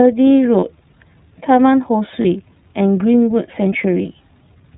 Sturdee Road Taman Ho Swee and Greenwood Sanctuary